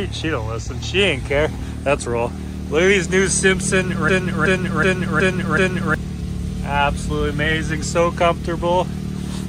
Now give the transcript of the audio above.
She don't listen. She ain't care. That's roll. Look at these new Simpson Absolutely amazing. So comfortable.